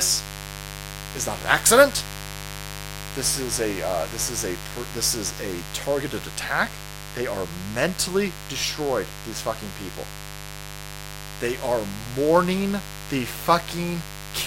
This is not an accident. This is a uh, this is a per- this is a targeted attack. They are mentally destroyed. These fucking people. They are mourning the fucking